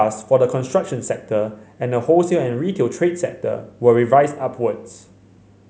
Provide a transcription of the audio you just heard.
for the construction sector and the wholesale and retail trade sector were revised upwards